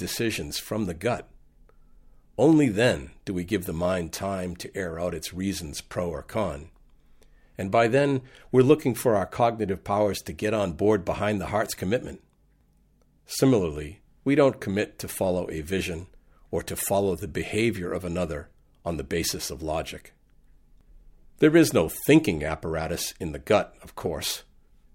decisions from the gut. Only then do we give the mind time to air out its reasons pro or con. And by then, we're looking for our cognitive powers to get on board behind the heart's commitment. Similarly, we don't commit to follow a vision or to follow the behavior of another on the basis of logic. There is no thinking apparatus in the gut, of course.